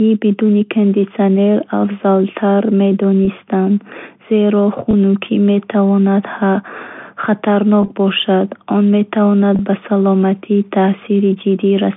бидуни кондисионерро афзалтар медонистам, аз зиндагӣ бе гармкунак. Чаро? Зеро хунукӣ метавонад хатарнок бошад. Он метавонад ба саломатӣ таъсири ҷиддӣ